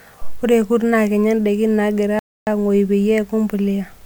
Ore irkurt naakenya ndaikin nagiraa ang'uoyu peyie eeaku empuliya.